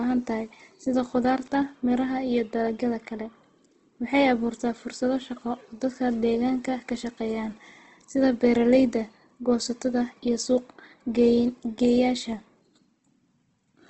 baahan tahay sida khudaarta, miraha iyo dagagala kala. Waxay aboortaa fursado shaqo dadka deegaanka ka shaqeeyan sida beeraleyda, goosatada iyo suuq gayayaasha.